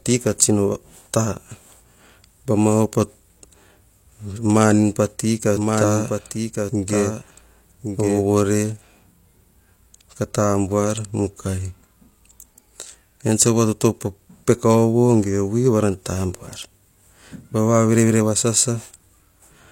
varah ta. Baim a op o manin pati varan ta. Ge vovore ka ta buar mukai. Ean tsa op a toto kaovo ge vui varan ta buar. Pa vaveke vasasa